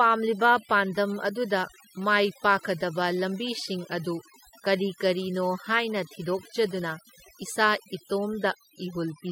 ꯄꯥꯝꯂꯤꯕ ꯄꯥꯟꯗꯝ ꯑꯗꯨꯗ ꯃꯥꯏ ꯄꯥꯛꯀꯗꯕ ꯂꯝꯕꯤꯁꯤꯡ ꯑꯗꯨ ꯀꯔꯤ ꯀꯔꯤꯅꯣ ꯍꯥꯏꯅ ꯊꯤꯗꯣꯛꯆꯗꯨꯅ ꯏꯁꯥ ꯏꯇꯣꯝꯗ ꯏꯍꯨꯜ